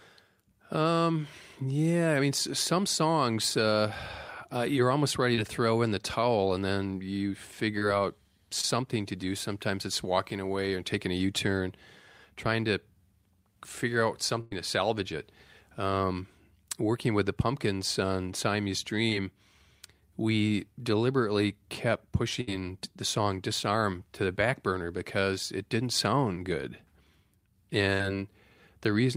Um, yeah, I mean, s- some songs uh, uh, you're almost ready to throw in the towel, and then you figure out something to do. Sometimes it's walking away or taking a U turn trying to figure out something to salvage it. Um, working with the Pumpkins on Siamese Dream, we deliberately kept pushing the song Disarm to the back burner because it didn't sound good. And the reason